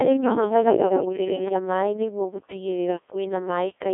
Arĩmi mahũthagĩra gũitĩrĩria maĩ nĩguo gũtigĩrĩra kwĩna maĩ